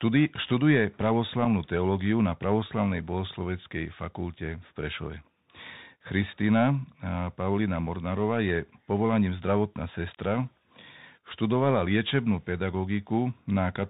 Študi- študuje pravoslavnú teológiu na Pravoslavnej bohosloveckej fakulte v Prešove. Christina Paulina Mornarova je povolaním zdravotná sestra Študovala liečebnú pedagogiku na